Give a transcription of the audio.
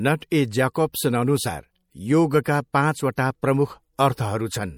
Not ए ज्याकोब्सनअनुसार, योगका पाँचवटा प्रमुख अर्थहरू छन्।